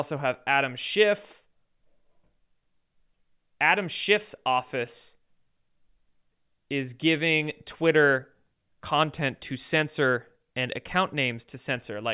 also have Adam Schiff. Adam Schiff's office is giving Twitter content to censor and account names to censor,